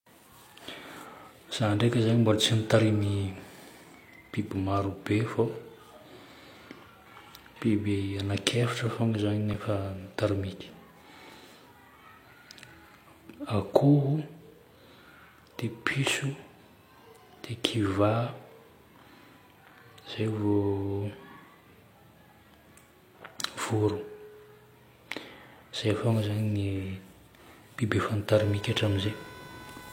Za ndraika zagny mbola tsy nitarimy biby maro be fô biby anakiefatra fôgna zagny no efa nitarimiky: akoho, dia piso, dia kiva, zay vô vorogno. Zay fôgna zagny no biby efa nitarimiko hatramin'izay.